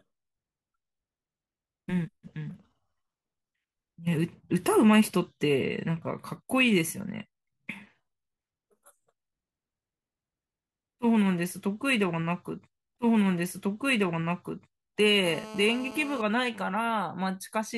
うんうん。ね、う、歌うまい人って、なんかかっこいいですよね。そうなんです。得意ではなくって、で、演劇部がないから、まあ近し